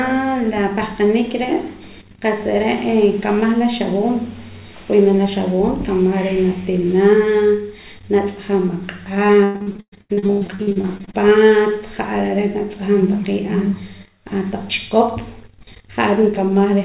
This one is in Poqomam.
Aa la pahqanik re' qa'sa re' nkamaj la xab'oon bueno la xab'oon nkamaj reh natina natz'ajam aq'ab' najosq'iim apaat ja'ar are' natz'ajam taqee' a taq chikop ja'ar nkamaj reh